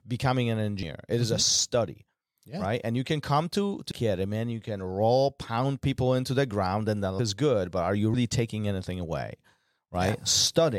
becoming an engineer It is mm-hmm. a study yeah. right and you can come to to academy and you can roll pound people into the ground and then is good but are you really taking anything away right? Yeah. Studying